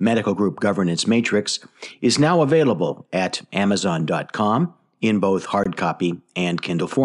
Medical Group Governance Matrix, is now available at Amazon.com in both hard copy and Kindle